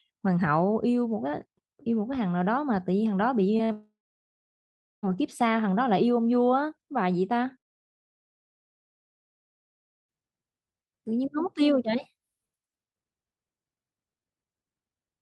hoàng hậu yêu một cái yêu một cái thằng nào đó mà tự nhiên thằng đó bị ờ, rồi kiếp sau thằng đó lại yêu ông vua á cái bài gì ta tự nhiên nó mất tiêu vậy